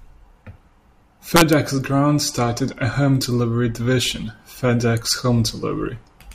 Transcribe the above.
Fed Ex Ground started a home delivery division, Fed Ex Home Delivery.